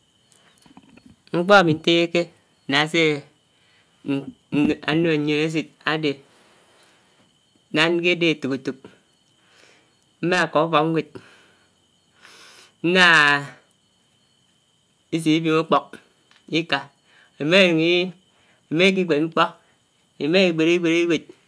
Mkó ámi ntóyóké ná ásé nnémé mién ésit ádé, nághá nké déhé étók-étók, má kaa ufók nwèd ná isibiom ákpók ikaa, imányung imá k'iwéd mkpó imáwéd iwéd, iwéd.